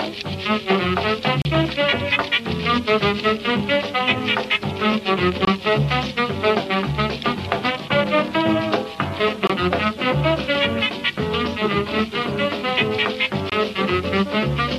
Thank you.